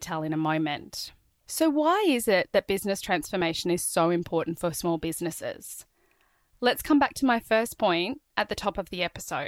in a moment. So, why is it that business transformation is so important for small businesses? Let's come back to my first point at the top of the episode